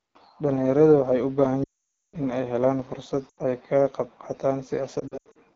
Dhalinyaradu waxay u baahan inay helaan fursad ay kaga qayb qaataan siyaasadda.